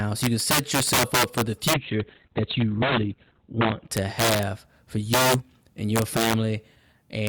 now so you can set yourself up for the future that you really want to have for you and your family and